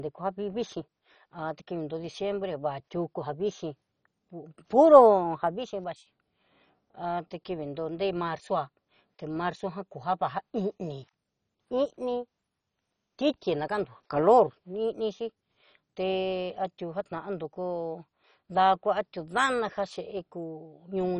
ni kua vi vixhí atekinro diciembre vatiuku vixhí puro ja vixhi vaxhi kivinró nré marzoá te marzo jan kunga kava iin ní iní titi nakandó calor ninixhí te atiú janandó doko dakuantió dana já chekú ñondó